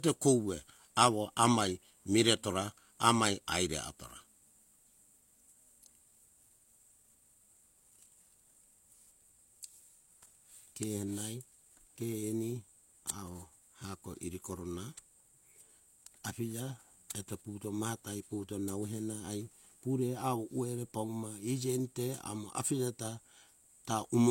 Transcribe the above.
kuwe awo amai miretora amai aire atora ke enai ke eni awo hako irikorona afija eto puto mata ifuto nau ena ai pure au uere pama iji eni te amo afije ta ta